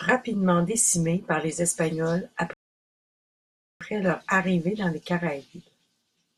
rapidement décimés par les Espagnols après leur arrivée dans les Caraïbes.